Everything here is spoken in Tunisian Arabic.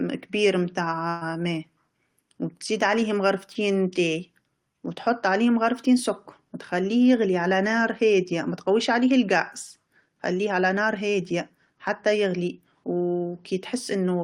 كبير متاع ما، تزيد عليه مغرفتين تاي وتحط عليه مغرفتين سكر وتخليه يغلي على نار هاديه، ماتقويش عليه الغاز، خليه على نار هاديه حتى يغلي، و كي تحس أنو